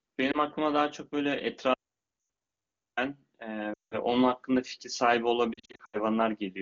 benim aklıma daha çok böyle etrafı gören e, onun hakkında fikir sahibi olabilecek hayvanlar geliyor.